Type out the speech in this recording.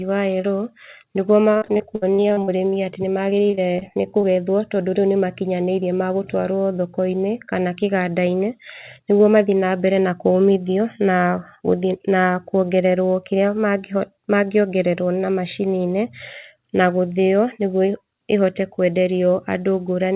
wa yellow nĩkũonia mũrĩmi atĩ nĩmagĩrĩirwo nĩ kũgethwo tondũ rĩu nĩmakinyanĩĩrĩe ma gũtwaro thoko-inĩ kana kĩganda-inĩ nĩgũo mathĩe na mbere na kũmithio na kuongererwo kĩrĩa mangĩongererwo na macini-inĩ na gũthĩo nĩgũo ĩhote kwenderio andũ ngũrani